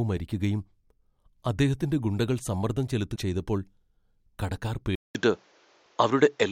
മരിക്കുകയും അദ്ദേഹത്തിന്റെ ഗുണ്ടകൾ സമ്മർദ്ദം ചെലുത്തുകയും ചെയ്തപ്പോൾ കടക്കാർ പേടിച്ചിട്ട് അവരുടെ